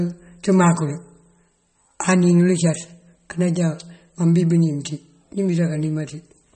ţëmak kul, anín nul caţ anajá mambí bënim ţí njí biţa kanima ţí.